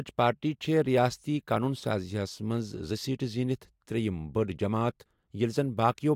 party چھے٘ رِیاستی قونون سازیہ ہس منز زٕ سیٹہٕ زینِتھ تر٘ییِم بٕڈ جمات ییلہِ زن باقیو